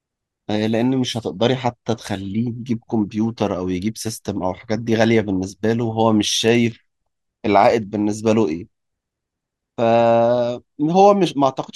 آه، لان مش هتقدري حتى تخليه يجيب كمبيوتر او يجيب سيستم او حاجات دي غالية بالنسبة له وهو مش شايف العائد بالنسبة له ايه فهو مش ما اعتقدش